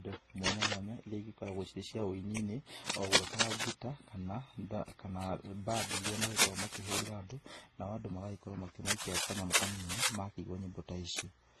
indo mwanya mwanya, iria igĩkoragwo cirĩ cia ũininĩ, o gwata ngita kana, kana bandi iria magĩkoragwo makĩhũrĩra andũ. Nao andũ magagĩkorwo makĩmaikia kanyamũ kanini makĩigua nyĩmbo ta ici.